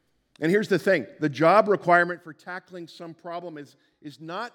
And here's the thing the job requirement for tackling some problem is, is not